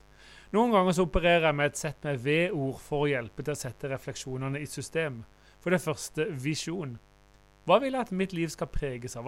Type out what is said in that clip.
Noen ganger så opererer jeg med et sett med V-ord for å hjelpe til å sette refleksjonene i system. For det første visjon. Hva vil jeg at mitt liv skal preges av?